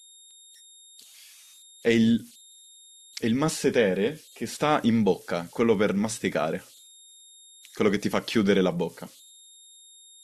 È il, è il massetere che sta in bocca, quello per masticare, quello che ti fa chiudere la bocca.